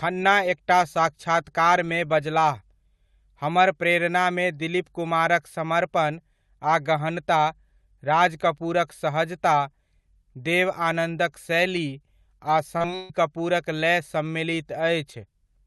खन्ना एकटा साक्षात्कार मे बजलाह, हमर प्रेरणामे दिलीप कुमारक समर्पण आ गहनता, राज कपूरक सहजता, देव आनंदक शैली आ शम्मी कपूरक लय सम्मिलित अछि।